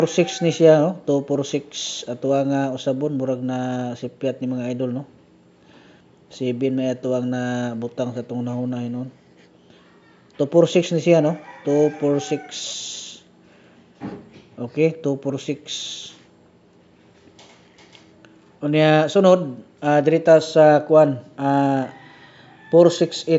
246 ni siya, no? 246 atuwa nga ah, usabon, murag na si Piat ni mga idol, no? Si Bin may atuwang na butang sa itong nahuna, yun, 246 ni siya, no? 246 Okay, 246 Unya sunod, uh, dirita sa kuan, ah uh, 468